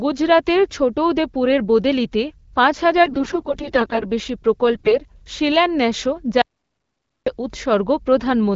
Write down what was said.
গুজরাতের ছোটৌদেপুরের বোদেলিতে পাঁচহাজার, দুশো কোটি টাকার বেশি প্রকল্পের শিলান্যাসও উৎসর্গ প্রধানমন্ত্রীর